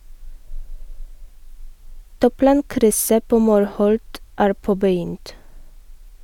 Toplankrysset på Morholt er påbegynt.